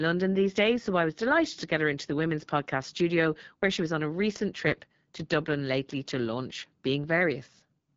London these days, so I was delighted to get her into the Women's Podcast studio where she was on a recent trip to Dublin lately to launch Being Various.